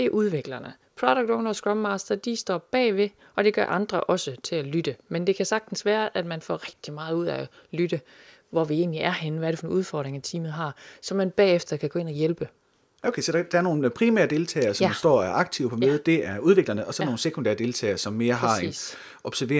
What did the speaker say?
er udviklerne. Product Owner og Scrum Master, de står bagved, og det gør andre også til at lytte. Men det kan sagtens være, at man får rigtig meget ud af at lytte, hvor vi egentlig er henne, hvad er det for en udfordring, teamet har, så man bagefter kan gå ind og hjælpe. Okay, så der, der er nogle øh, primære deltagere, som ja. står er aktive på mødet, ja. det er udviklerne, og så ja. nogle sekundære deltagere, som mere Præcis. har en observerende,